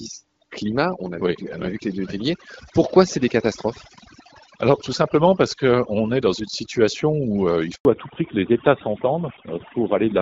climat. On a, vu, que, les deux étaient liés. Pourquoi c'est des catastrophes alors tout simplement parce qu'on est dans une situation où euh, il faut à tout prix que les États s'entendent euh, pour aller de